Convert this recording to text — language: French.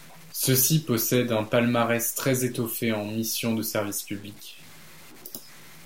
Ceux-ci possèdent un palmarès très étoffé en missions de service public.